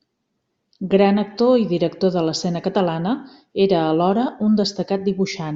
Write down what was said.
Gran actor i director de l'escena catalana, era alhora un destacat dibuixant.